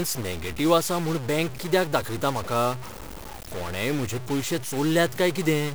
Negative आसा म्हूण bank कित्याक दाखयता म्हाका? कोणेंय म्हजें पयशें चोरल्यात काय कितें?